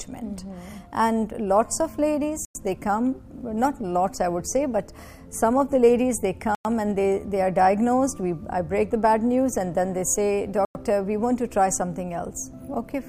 treatment. Mm -hmm. And lots of ladies, they come, not lots I would say, but some of the ladies, they come and they, they are diagnosed, we, I break the bad news and then they say, doctor, we want to try something else. Okay,